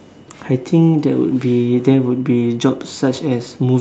I think there would be there would be jobs such as